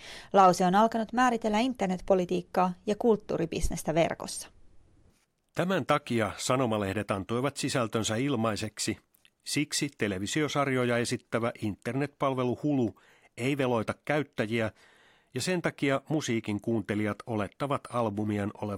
Lause on alkanut määritellä internetpolitiikkaa ja kulttuuribisnestä verkossa. Tämän takia sanomalehdet antoivat sisältönsä ilmaiseksi Siksi televisiosarjoja esittävä internetpalvelu Hulu ei veloita käyttäjiä ja sen takia musiikin kuuntelijat olettavat albumien olevan